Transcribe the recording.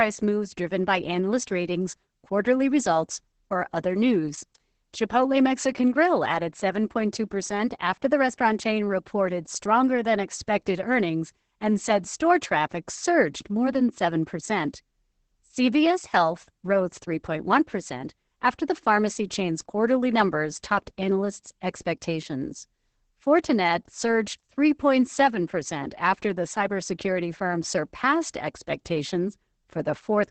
price moves driven by analyst ratings, quarterly results, or other news. Chipotle Mexican Grill added 7.2% after the restaurant chain reported stronger than expected earnings and said store traffic surged more than 7%. CVS Health rose 3.1% after the pharmacy chain's quarterly numbers topped analysts' expectations. Fortinet surged 3.7% after the cybersecurity firm surpassed expectations for the fourth